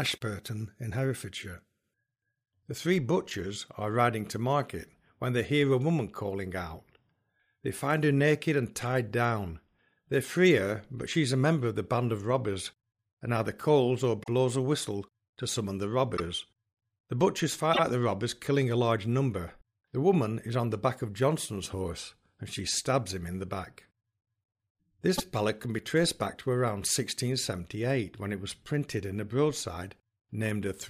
Ashburton in Herefordshire. The three butchers are riding to market when they hear a woman calling out. They find her naked and tied down. They free her, but she's a member of the band of robbers and either calls or blows a whistle to summon the robbers. The butchers fight the robbers, killing a large number. The woman is on the back of Johnson's horse, and she stabs him in the back. This ballad can be traced back to around 1678 when it was printed in a broadside named The